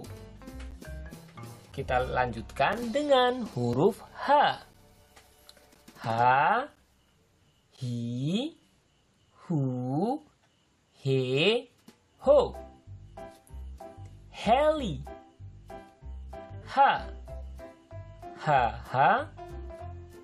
kita lanjutkan dengan huruf H H hi hu he ho heli ha ha ha